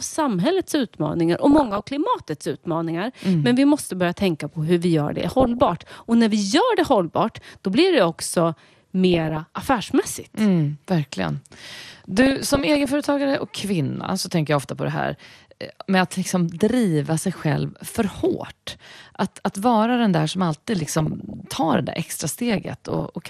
samhällets utmaningar och många av klimatets utmaningar. Mm. Men vi måste börja tänka på hur vi gör det hållbart. Och när vi gör det hållbart, då blir det också mera affärsmässigt. Mm, verkligen. Du, som egenföretagare och kvinna så tänker jag ofta på det här med att liksom driva sig själv för hårt. Att, att vara den där som alltid liksom tar det där extra steget och, och